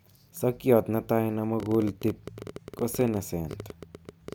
Sokyot netai nemukuul tip ko senescent